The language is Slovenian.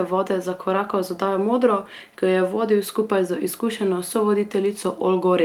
vode zakorakal z oddajo Modro, ki jo je vodil skupaj z izkušeno sovoditeljico Olgo